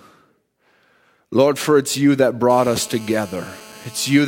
Lord, for it's you that brought us together. It's you